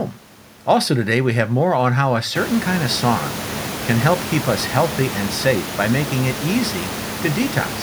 Also, today, we have more on how a certain kind of sauna can help keep us healthy and safe by making it easy to detox.